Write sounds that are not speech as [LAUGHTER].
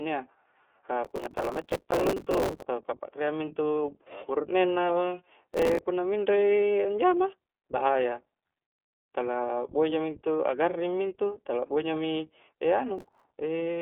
a, ka punna tala macca pallu intu, kapakreang mintu buruknengna [HESITATION] punna minro i anjama, bahaya tala akboja mintu, a garring mi intu tala bojami [HESITATION] anu [HESITATION]